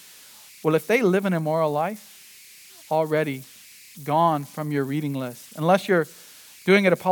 Well, if they live an immoral life, already gone from your reading list. Unless you're doing it